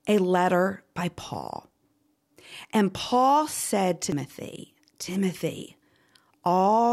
a letter by Paul. And Paul said to Timothy, Timothy, all